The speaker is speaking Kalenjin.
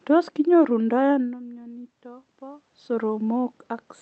Tos kinyorundoi anoo mionitok poo soromok ak